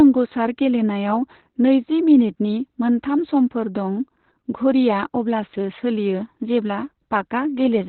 रोंग'सार गेलेनायाव नैजि मिनिटनि मोन्थाम समफोर दं, घोरिया अब्लासो सोलियो जेब्ला पाकआ गेलेजायो।